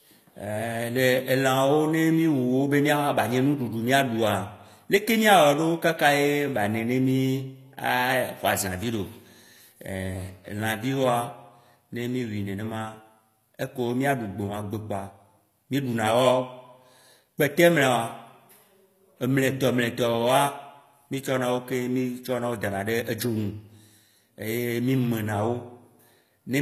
Ein de elãwo ne mi wu wo be mia ba nye nuɖuɖu ne mi mia ɖua, leke miawɔe ɖu kaka ye ma nenemi aye wa zanvi lo elãviwoa, ne mi wui nenema, ekewo miaɖu gbewãgbe kpoa, miɖuna wawo. Kpetɛ mlɔewoa emletɔ mletɔwoa, mi tsɔna wo keŋ, mi tsɔ na wo dana ɖe edzo nu, eye mi mena wo. Ne